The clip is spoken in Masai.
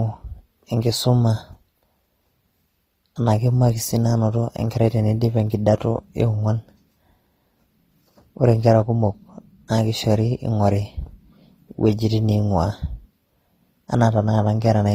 enkisuma. enaake makisi naanoto enkarai teneidip enkidato eogwan ,ore nkera kumok naa kishori eingori wejitin neiguaa ,enaa tenakata nkera